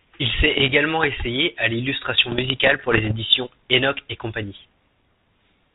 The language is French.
Il s'est également essayé à l'illustration musicale pour les éditions Enoch et Cie.